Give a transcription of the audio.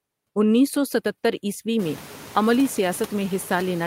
انیس سو ستتر عیسوی میں عملی سیاست میں حصہ لینا